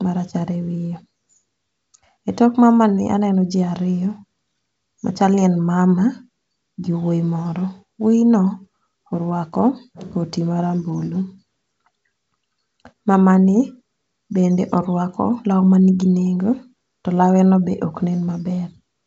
marachar e wiye. E tok mamani aneno jii ariyo machal ni en mama gi wuoyi moro wuoyi no orwako koti marambulu. Mama ni bende orwako law manigi nengo to lawe no be ok nen maber.